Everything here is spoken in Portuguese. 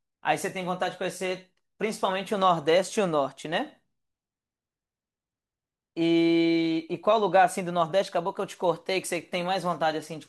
Aí você tem vontade de conhecer principalmente o Nordeste e o Norte, né? E, e qual lugar assim do Nordeste acabou que eu te cortei que você tem mais vontade assim de